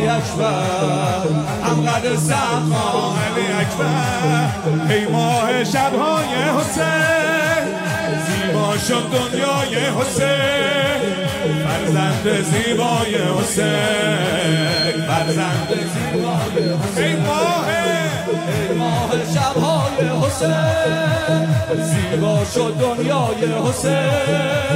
اکبر همقد سقا علی اکبر ای ماه شبهای حسین زیبا شد دنیای حسین فرزند زیبای حسین فرزند زیبای حسین ای ماه ای ماه شبهای حسین زیبا شد دنیای حسین